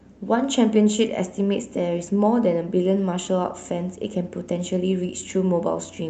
one Championship estimates there is more than a billion martial art fans it can potentially reach through mobile streaming